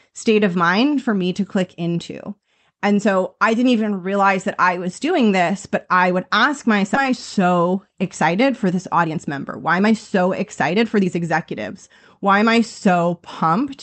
state of mind for me to click into. And so I didn't even realize that I was doing this, but I would ask myself, I so excited for this audience member? Why am I so excited for these executives? Why am I so pumped